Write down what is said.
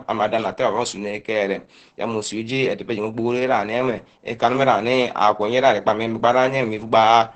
anor atte ouen usunor mma geh ereme yen ama isunor ije edibor ediba okpor koro ga ye nwe, ika wor erene fu yene ari gam iuugi, vugu